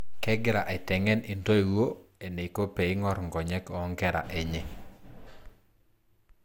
Kegira aiteng'en intoiwuo eneiko peing'or nkonyek oo nkera enye.